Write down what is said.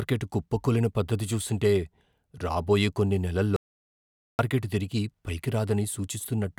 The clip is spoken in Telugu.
మార్కెట్ కుప్పకూలిన పద్ధతి చూస్తుంటే, రాబోయే కొన్ని నెలల్లో మార్కెట్ తిరిగి పైకి రాదని సూచిస్తున్నట్టు